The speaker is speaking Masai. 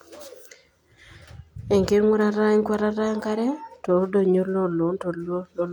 Enkingurata enkuatata enkare tooldonyio loloontoluo